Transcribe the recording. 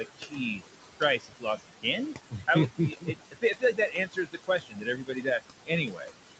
like Jesus Christ, he's lost again. I, it, it, I feel like that answers the question that everybody's asking. Anyway,